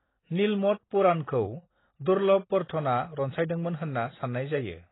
नीलमत पुराणखौ दुर्लभवर्धनआ रनसायदोंमोन होनना साननाय जायो।